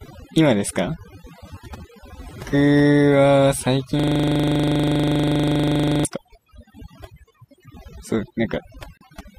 今ですか僕は最近すかそう、なんか、